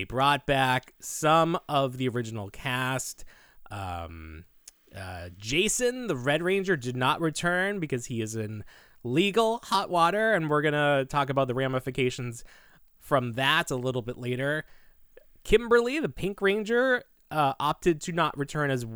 brought back some of the original cast. Um, uh, Jason, the Red Ranger, did not return because he is in legal hot water, and we're gonna talk about the ramifications from that a little bit later. Kimberly, the Pink Ranger, uh, opted to not return as